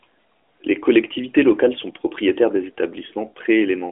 Les collectivités locales sont propriétaires des établissements pré-élémentaires,